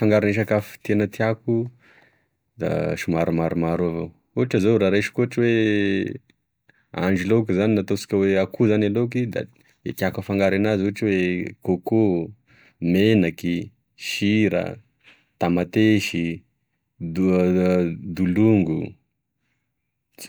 fangarogne sakafo tena tiàko da somary maromaro avao ohatry zao raha raisiko ohatry hoe ahandro laoky zany n'ataotsika oe akoho zany e laoky da tiàko afangaro anazy zany ohatry oe côcô, menaky, sira, tamatesy, do- dolongo